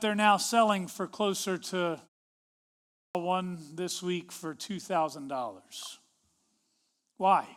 they're now selling for closer to, one this week for $2,000. Why?